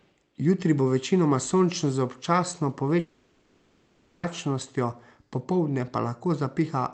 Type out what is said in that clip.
Jutri bo večinoma sončno z občasno povečano oblačnostjo, popoldne pa lahko zapiha